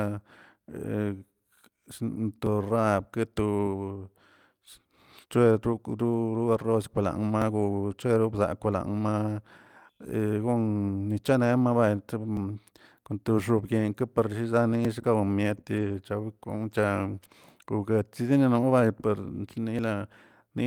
to rabke to chrueruku kon rroz palamna o bcherobzak kolamma gon nichanema bentro kon to xobyenkə xilldalen xgom niate chaw kon chan chzizanegom guepar nilaa ni